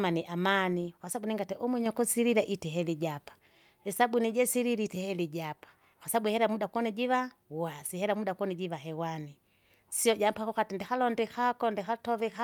amani. Kwasabu ningate umwinyo kusilile iti ihera ijapa, isabuni jiselili iti ihera iji apa, kwasabu ihera ihera muda kone jiva, uwasi ihera muda kone jiva hewani, sio jampaka ukati ndikalonde kako ndihatovi